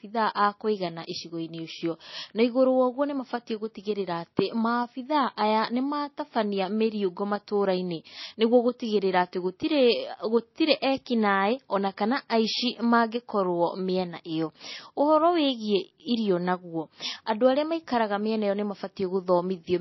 maabitha a kũigana icigo-inĩ icio. Na igũrũ wa ũguo nĩ mabatiĩ gũtigĩrĩra atĩ, maabitha aya, nĩ matabania mĩriũngũ matũũra-inĩ, nĩguo gũtigĩrĩra atĩ, gũtirĩ gũtirĩ ekinaĩ, ona kana aici mangĩkorwo mĩena ĩyo. Ũhoro wĩgiĩ irio naguo, andũ arĩa maikaraga mĩena ĩyo nĩ mabatiĩ gũthomithio,